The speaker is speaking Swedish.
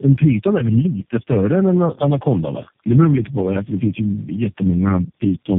en pyton är väl lite större än en anakonda va? Det beror lite på, alltså, det finns ju jättemånga pyton